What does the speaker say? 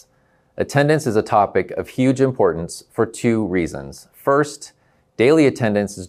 Attendance is a topic of huge importance for two reasons. First, daily attendance is